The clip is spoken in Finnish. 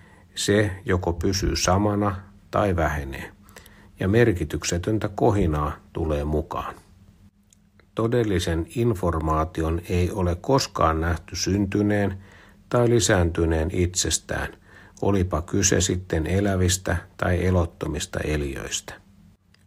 se joko pysyy samana tai vähenee ja merkityksetöntä kohinaa tulee mukaan. Todellisen informaation ei ole koskaan nähty syntyneen tai lisääntyneen itsestään, olipa kyse sitten elävistä tai elottomista eliöistä.